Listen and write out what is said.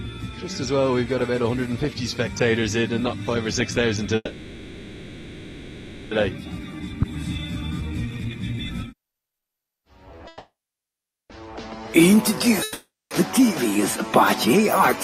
Just as well, we've got about 150 spectators in, and not five or six thousand today. Introducing the TVS Apache RTR